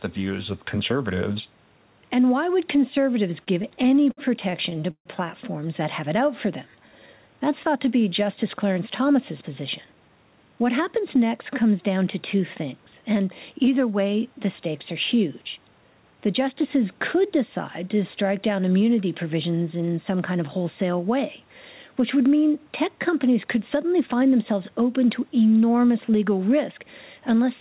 the views of conservatives. And why would conservatives give any protection to platforms that have it out for them? That's thought to be Justice Clarence Thomas's position. What happens next comes down to two things, and either way, the stakes are huge. The justices could decide to strike down immunity provisions in some kind of wholesale way, which would mean tech companies could suddenly find themselves open to enormous legal risk unless